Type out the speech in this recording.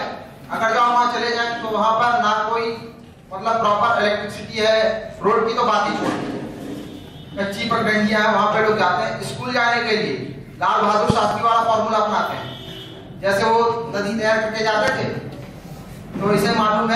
अगर जो वहां चले जाए तो वहां पर ना कोई मतलब प्रॉपर इलेक्ट्रिसिटी है रोड की तो बात ही छोड़ कच्ची पगडंडियाँ है वहां पर लोग जाते हैं स्कूल जाने के लिए लाल बहादुर शास्त्री वाला फॉर्मूला अपनाते हैं जैसे वो नदी तैयार करके जाते थे तो इसे मालूम